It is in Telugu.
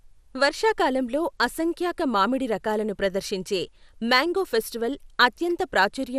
వర్షాకాలంలో అసంఖ్యాక మామిడి రకాలను ప్రదర్శించే మ్యాంగో ఫెస్టివల్ అత్యంత ప్రాచుర్యం